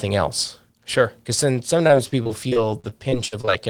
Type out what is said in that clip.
else. Sure. Because then sometimes people feel the pinch of like an